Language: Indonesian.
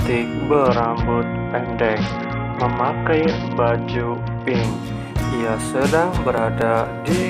berambut pendek memakai baju pink. Ia sedang berada di